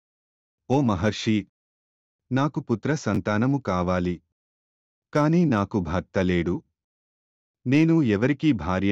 ఓ మహర్షి నాకు పుత్ర సంతానము కావాలి కానీ నాకు భర్త లేడు నేను ఎవరికీ భార్యను